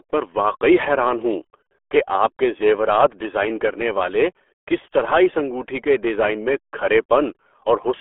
پر واقعی حیران ہوں کہ آپ کے زیورات ڈیزائن کرنے والے کس طرح اس انگوٹھی کے ڈیزائن میں کھرے پن اور حسن